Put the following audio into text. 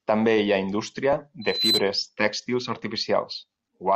També hi ha indústria de fibres tèxtils artificials,